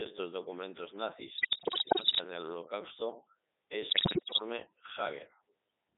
estos documentos nazis que detallan el Holocausto, es el "Informe Jäger".